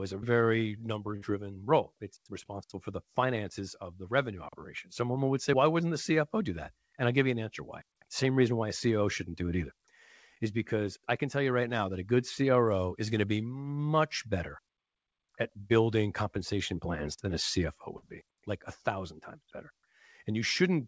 is a very numbers driven role. It's responsible for the finances of the revenue operation. Someone would say, why wouldn't the CFO do that? And I'll give you an answer why. Same reason why a COO shouldn't do it either, is because I can tell you right now that a good CRO is going to be much better at building compensation plans than a CFO would be, like a thousand times better. And you shouldn't